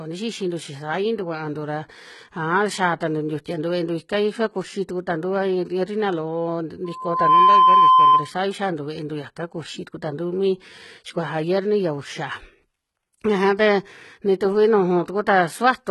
koó ni xixintu chi saa intu kuantu ra, aja xiaa tantu ntiutiantu ve'entu ikai saa kuxi tuku tantu a iin harina loo ntiko tantu ta ya kua ntikontu ra, savi xiantu ve'entu yaka kuxi tuku tantu mii xikuaja yierni ya uxa, aja ta ni tufi nuju tukuta suvato,